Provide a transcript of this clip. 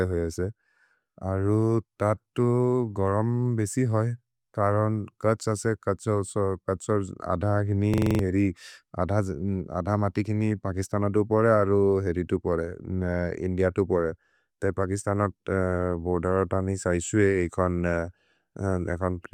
हे होइ असे। अरु तत् तो गरोम् बेसि होइ। करन् कछ् असे, कछ् सो अध मतिक् हिनि पकिस्तन तो परे, अरु हेरि तो परे, इन्दिअ तो परे। ते पकिस्तन बोर्देर् त नि सैसु ए, एकोन्